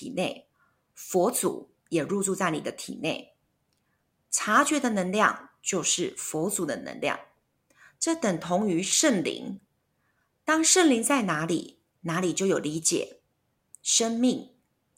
内，佛祖也入住在你的体内。察觉的能量就是佛祖的能量，这等同于圣灵。当圣灵在哪里，哪里就有理解、生命、